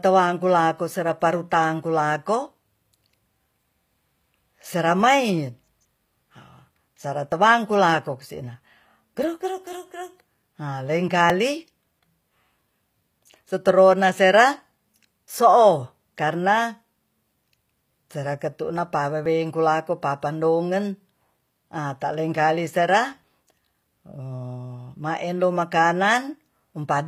tawangkul lakuseraparutangkul ako seramai saratebangkulako senai kruk-kruk kruk-kruk lengkali seternonasera so'o karna terakatu napa wewingkilaku papandongen a lengkali sera ma endong makanan